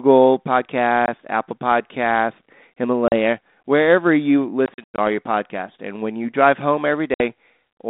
Google Podcast, Apple Podcast, Himalaya, wherever you listen to all your podcasts. And when you drive home every day,